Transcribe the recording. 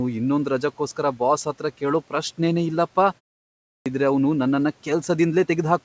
ಇನ್ನೊಂದ್ ರಜಕ್ಕೋಸ್ಕರ ಬಾಸ್ ಹತ್ರ ಕೇಳೋ ಪ್ರಶ್ನೆನೇ ಇಲ್ಲಪ್ಪ. ಕೇಳಿದ್ರೆ ಅವ್ನು ನನ್ನನ್ನ ಕೆಲ್ಸದಿಂದ್ಲೇ ತೆಗ್ದ್